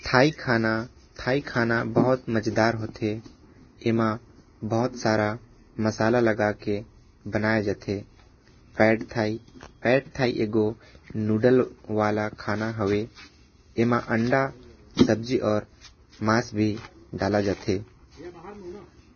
थाई खाना बहुते मज़ेदार होथे। जेकर म बहुते मसाला के इस्तेमाल होथे। पेड थाई ऐसा थाई खाना हवे जेके नूडल्स। अंडा अउ मांस के इस्तेमाल कर के बनाये जाथे।